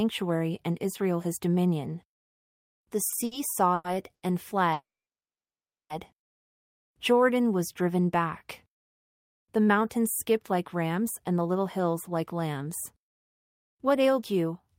sanctuary and Israel his dominion. The sea saw it and fled. Jordan was driven back. The mountains skipped like rams and the little hills like lambs. What ailed you,